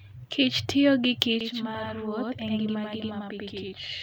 kich tiyo gi kich mar ruoth e ngimagi mapikich.